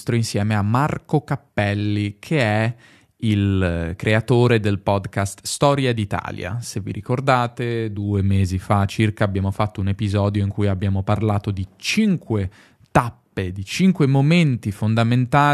insieme a Marco Cappelli, che è il creatore del podcast Storia d'Italia. Se vi ricordate, due mesi fa circa abbiamo fatto un episodio in cui abbiamo parlato di cinque mappe di cinque momenti fondamentali